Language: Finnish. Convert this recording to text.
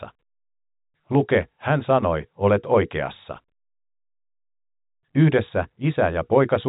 Luke, hän sanoi, olet oikeassa. Yhdessä isä ja poika